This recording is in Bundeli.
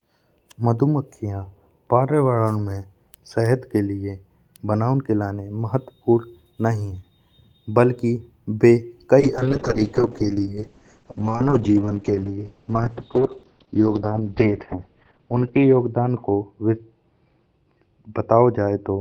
मधुमक्खियाँ पर्यावरण में शहद के बनावन के लाने महत्वपूर्ण निं हइ। बल्की वे कई अन्य तरीकों के लिए मानव जीवन के लिए महत्वपूर्ण योगदान देत हइं। उनके योगदान के बताओ जाये तो